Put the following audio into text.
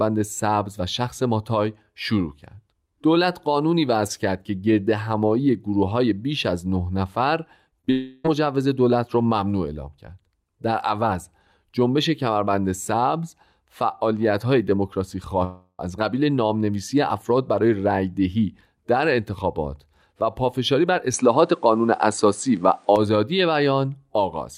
سبز و شخص ماتای شروع کرد. دولت قانونی وضع کرد که گرد همایی گروه های بیش از نه نفر مجوز دولت را ممنوع اعلام کرد. در عوض جنبش کمربند سبز فعالیت های دموکراسی خواهی از قبیل نامنویسی افراد برای رأیدهی در انتخابات و پافشاری بر اصلاحات قانون اساسی و آزادی بیان آغاز